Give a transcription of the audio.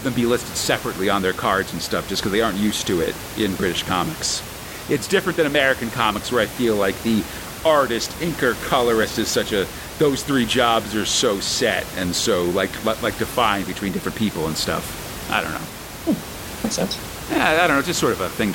them be listed separately on their cards and stuff, just because they aren't used to it in British comics. It's different than American comics, where I feel like the artist, inker, colorist is such a those three jobs are so set and so like like defined between different people and stuff. I don't know. Hmm. Makes sense yeah, I don't know, just sort of a thing